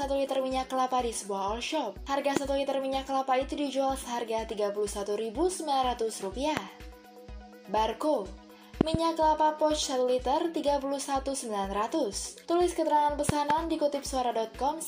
liter minyak kelapa di sebuah all shop. Harga 1 liter minyak kelapa itu dijual seharga Rp31.900. Barco Minyak kelapa pouch 1 liter 31900 Tulis keterangan pesanan dikutip suara.com